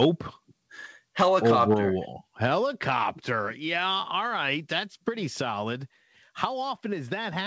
helicopter helicopter yeah all right that's pretty solid how often is that